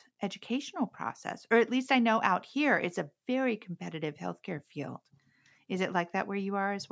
educational process, or at least I know out here it's a very competitive healthcare field. Is it like that where you are as